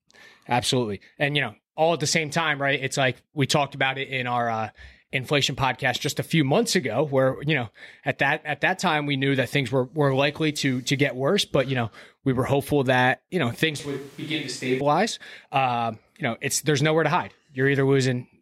absolutely. And you know all at the same time, right? It's like we talked about it in our uh, inflation podcast just a few months ago, where you know at that at that time we knew that things were were likely to to get worse, but you know we were hopeful that you know things would begin to stabilize. Uh, you know, it's there's nowhere to hide. You're either losing